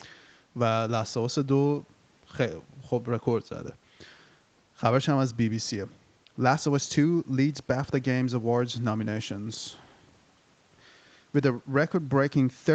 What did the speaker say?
و لاستاوس دو خب رکورد زده خبرش هم از بی بی سیه Last of Us 2 leads BAFTA Games Awards nominations. With a record breaking